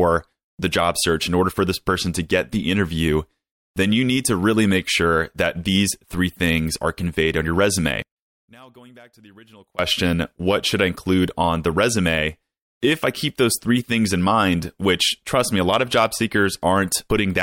for the job search in order for this person to get the interview, then you need to really make sure that these three things are conveyed on your resume. Now, going back to the original question, what should I include on the resume? if I keep those three things in mind, which trust me, a lot of job seekers aren't putting that